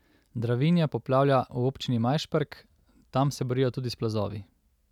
Dravinja poplavlja v občini Majšperk, tam se borijo tudi s plazovi.